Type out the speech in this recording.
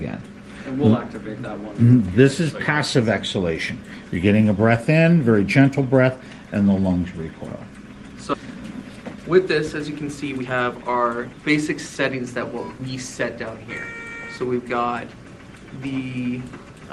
again. And we'll activate that one. Mm-hmm. This is passive exhalation. You're getting a breath in, very gentle breath, and the lungs recoil. So with this, as you can see, we have our basic settings that we set down here. So we've got the